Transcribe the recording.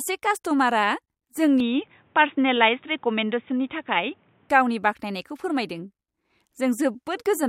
सासे कास्ट'मारआ जोंनि पार्स'नेलाइज्ड रेक'मेन्डेसननि थाखाय गावनि बाख्नायनायखौ फोरमायदों, जों जोबोद गोजोन्नाय